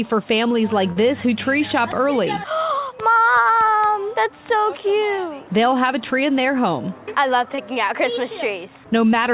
for families like this who tree shop early, that's so cute. They'll have a tree in their home. I love picking out Christmas trees. No matter